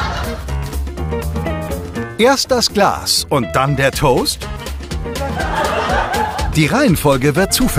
Erst das Glas und dann der Toast? Die Reihenfolge wird